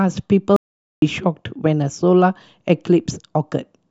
past people be shocked when a solar eclipse occurred